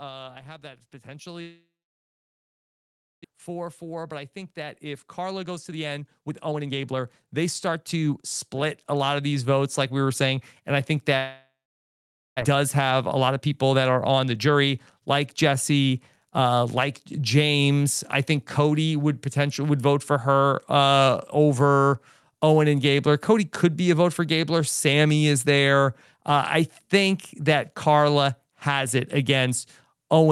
Uh, I have that potentially 4 4, but I think that if Karla goes to the end with Owen and Gabler, they start to split a lot of these votes, like we were saying. And I think that does have a lot of people that are on the jury, like Jesse. Uh, like James, I think Cody would potentially would vote for her uh, over Owen and Gabler. Cody could be a vote for Gabler. Sami is there. Uh, I think that Karla has it against Owen